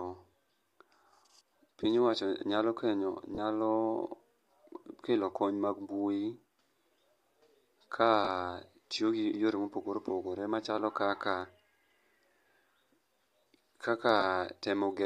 piny owachonyalo kelo kony mag mbui ka tiyo gi yore mopogore opogore machalo kaka, temo